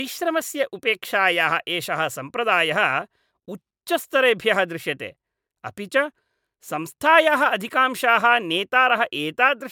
परिश्रमस्य उपेक्षायाः एषः सम्प्रदायः उच्चस्तरेभ्यः दृश्यते, अपि च संस्थायाः अधिकांशाः नेतारः एतादृशम्